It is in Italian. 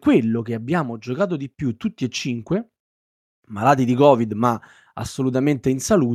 quello che abbiamo giocato di più tutti e cinque malati di covid ma assolutamente in salute